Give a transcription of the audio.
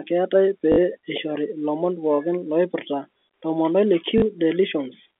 keetai pee eishoru ilomon pooki loipirta 16q delitions.